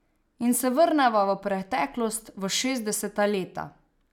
In se vrneva v preteklost, v šestdeseta leta.